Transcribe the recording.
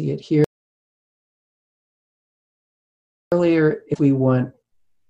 it here. earlier, we want